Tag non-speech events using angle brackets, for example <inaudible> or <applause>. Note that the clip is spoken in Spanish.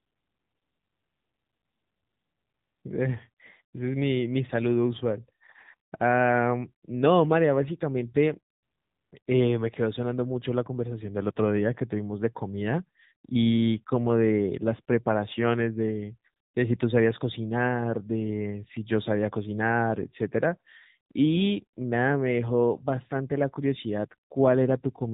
<laughs> ese es mi, mi saludo usual. Ah, no, María, básicamente eh, me quedó sonando mucho la conversación del otro día que tuvimos de comida y como de las preparaciones de, de si tú sabías cocinar, de si yo sabía cocinar, etcétera. Y nada, me dejó bastante la curiosidad cuál era tu